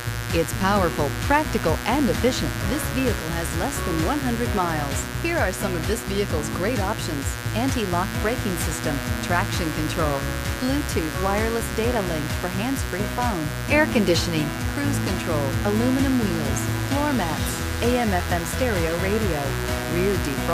it's powerful, practical, and efficient. This vehicle has less than 100 miles. Here are some of this vehicle's great options. Anti-lock braking system, traction control, Bluetooth wireless data link for hands-free phone, air conditioning, cruise control, aluminum wheels, floor mats, AM FM stereo radio, rear